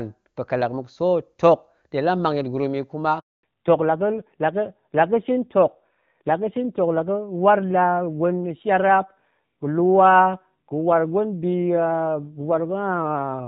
pa̱ kallak muk, so tok ɗe la mang yit gurumyi, kuma tok laga̱ laga̱ laga̱ shin tok la ga̱waar la gwen shiapap, lwa ga̱waar gwen bi, ga̱waar